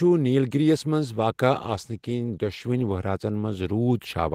چُھ نِیل گِرِیس منٛز واقع آسنہٕ کِنۍ ، دۄشوٕنۍ وہرٲژن منز روٗد چھاوان۔